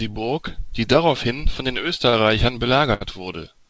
die Burg, die daraufhin von den Österreichern belagert wurde.